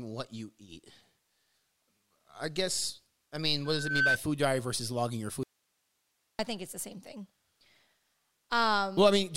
what you eat. I guess I mean, what does it mean by food diary versus logging your food I think it's the same thing. Um, well, I mean,